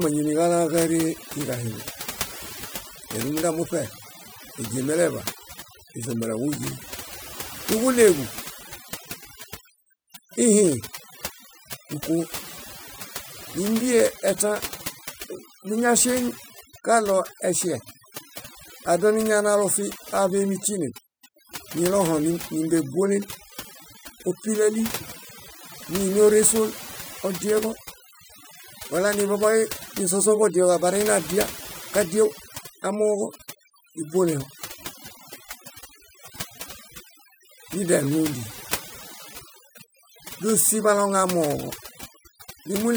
ámañi níġalãġare kiġahili. ée rúmunda muṗe éźemeleḃa. Ézambalũġuġie. Núġuɭeġu ihĩĩ, búkoo, nímbie etã muñaŝeŋ kaɭo eŝe, aa dóo añanaalo fíaḃemi tíanen nilõho nímbeibolen ópilali, niini óresuol odieġo wala niḃaḃay nisosoḃodieġo abareini adiã kadew amooġo níbolẽho nideɭũũ díí. nimuɭew